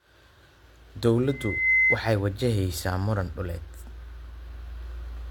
Dawladdu waxay wajaheysaa muran dhuleed.